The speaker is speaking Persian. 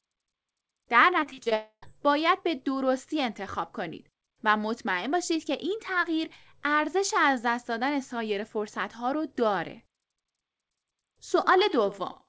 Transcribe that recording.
در نتیجه باید به درستی انتخاب کنید و مطمئن باشید که این تغییر ارزش از دست دادن سایر فرصت ها رو داره. سوال دوم